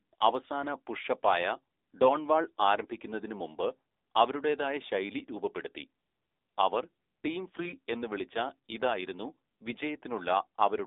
അവസാന പുഷ് അപ്പായ Dawn Wall ആരംഭിക്കുന്നതിനു മുമ്പ് അവരുടേതായ ശൈലി രൂപപ്പെടുത്തി; അവർ ടീം ഫ്രീ എന്ന് വിളിച്ച ഇതായിരുന്നു വിജയത്തിനുള്ള അവരുടെ